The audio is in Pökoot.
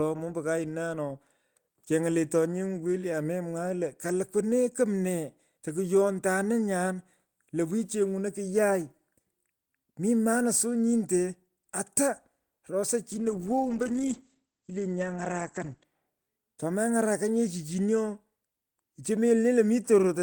mombo kaina no. cheng’o to le nyeny’u kwoliame mwaai lo kulukwu nee kumnee tokuyontanini yan lo wi cheng’uno kiyai. mi maana so nyinte. ata rosa chino wow ombo nyi ilenyi nya ny’arakan tomeny’arukunyi yee chichino chamenyi lene lo mi tororot